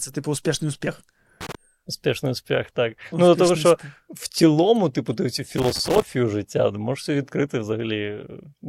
це типу успішний успіх. Успішний успіх, так. Успішний ну, тому що успіх. в цілому, типу, ти цю філософію життя можеш відкрити взагалі.